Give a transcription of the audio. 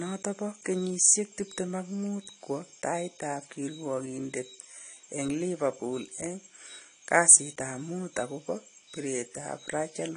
noton bo kenyisiek tiptem ak muut kowe tait ab kirwakindet en Liverpool en kasitap muut akogopo piret ab Rachel